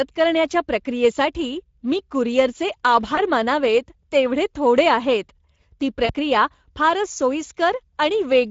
करण्याच्या प्रक्रियेसाठी मी कुरिअरचे आभार मानावेत तेवढे थोडे आहेत, ती प्रक्रिया फारच सोयीस्कर आणि वेगवान